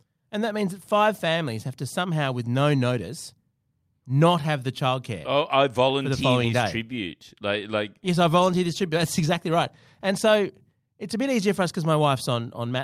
And that means that five families have to somehow, with no notice, not have the childcare. Oh, I volunteered this day. tribute. Like, like yes, I volunteer this tribute. That's exactly right. And so it's a bit easier for us because my wife's on on mat